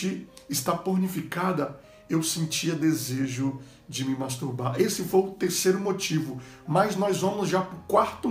estar pornificada, eu sentia desejo de me masturbar. Esse foi o terceiro motivo, mas nós vamos já para o quarto